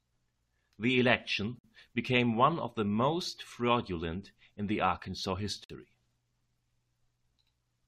The election became one of the most fraudulent in Arkansas' history.